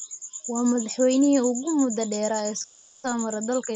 Waa madaxweynihii ugu muddada dheeraa ee soo mara dalka